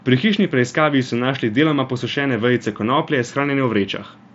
Pri hišni preiskavi so našli deloma posušene vejice konoplje, shranjene v vrečah.